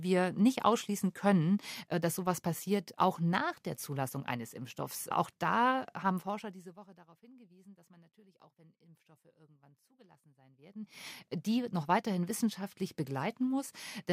wir nicht ausschließen können, äh, dass sowas passiert, auch nach der Zulassung eines Impfstoffs. Auch da haben Forscher diese Woche darauf hingewiesen, dass man natürlich auch, wenn Impfstoffe irgendwann zugelassen sein werden, die noch weiterhin wissenschaftlich begleiten muss.